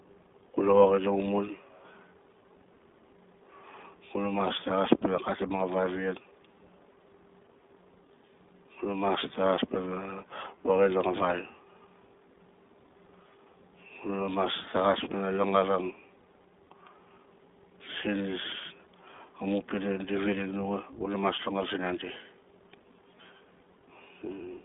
gu na woxin a xumun gu na mas texas panaa katimang a vavian gu na mas texas panaa poxinang a val gu na mas texas panaa laangarang sinis amun piran di viring nua gu na mas langar zinandi